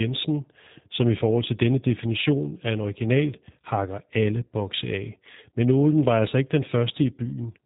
Jensen, som i forhold til denne definition af en original hakker alle bokse af. Men nålen var altså ikke den første i byen.